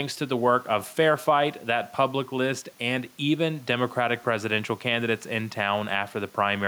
thanks to the work of Fair Fight, that public list, and even Democratic presidential candidates in town after the primary